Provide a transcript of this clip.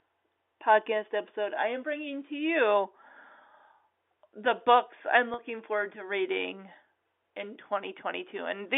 podcast episode, I am bringing to you the books I'm looking forward to reading in 2022. And